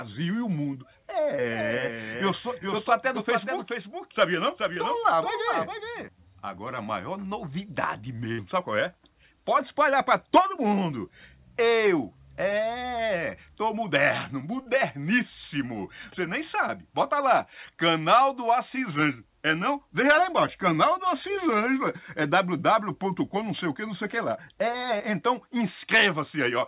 Brasil e o mundo. É, eu sou, eu tô até no Facebook. Sabia não? Tô lá, vai ver. Agora a maior novidade mesmo, sabe qual é? Pode espalhar para todo mundo. Eu é, tô moderno, moderníssimo. Você nem sabe. Bota lá, canal do Assis Anjo. É não? Veja lá embaixo, canal do Assis Ângela, é www.com não sei o que, não sei o que lá. É, então inscreva-se aí, ó,